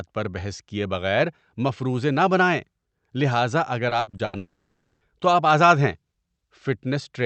پر بحث کیے بغیر مفروضے نہ بنائیں، لہذا اگر آپ جانا تو آپ آزاد ہیں۔ (فٹنس